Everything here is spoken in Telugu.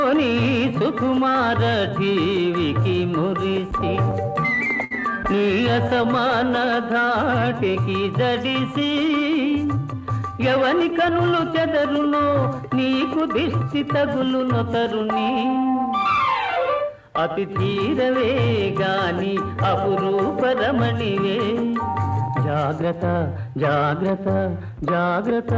నీ సుకుమార ఠీవికి మురిసి అసమాన ధాటికి దడిసి ఎవని కనులు చెదరునో నీకు దిష్టి తగులు నొతరుని అతి తీరవే గాని అపురూపరమణివే జాగ్రత్త జాగ్రత్త జాగ్రత్త